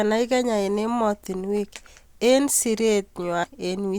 Kenya eng emotinweek eng siree ngwang eng